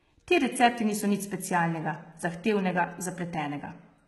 Ti recepti niso nič specialnega, zahtevnega, zapletenega.